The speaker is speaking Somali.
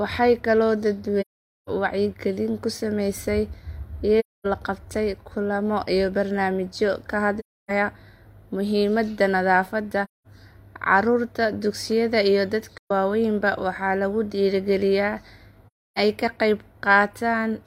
Waxay kaloo dadweynaha wacyigelin ku samaysay iyadoo la qabtay kulamo iyo barnaamijyo ka hadlaya muhiimadda nadaafada. Caruurta dugsiyada iyo dadka waaweynba waxaa lagu dhiirigeliyay ay ka qeybqaataan